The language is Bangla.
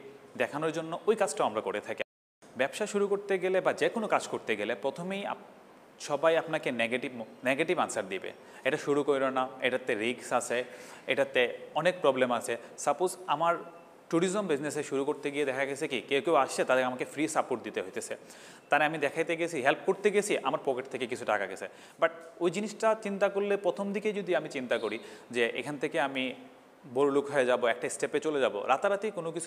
দেখানোর জন্য ওই কাজটাও আমরা করে থাকি ব্যবসা শুরু করতে গেলে বা যে কোনো কাজ করতে গেলে প্রথমেই সবাই আপনাকে নেগেটিভ নেগেটিভ আনসার দিবে এটা শুরু করো না এটাতে রিক্স আছে এটাতে অনেক প্রবলেম আছে সাপোজ আমার ট্যুরিজম বিজনেসে শুরু করতে গিয়ে দেখা গেছে কি কেউ কেউ আসছে তাদের আমাকে ফ্রি সাপোর্ট দিতে হইতেছে তাহলে আমি দেখাইতে গেছি হেল্প করতে গেছি আমার পকেট থেকে কিছু টাকা গেছে বাট ওই জিনিসটা চিন্তা করলে প্রথম দিকে যদি আমি চিন্তা করি যে এখান থেকে আমি বড় লোক হয়ে যাব একটা স্টেপে চলে যাব রাতারাতি কোনো কিছু